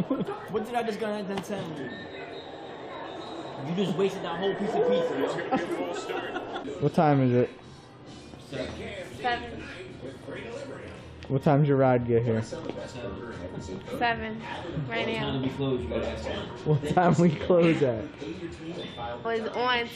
what did I just go and done tell you? You just wasted that whole piece of pizza. what time is it? Seven. What time's your ride get here? Seven. Right now. What time we close at? was on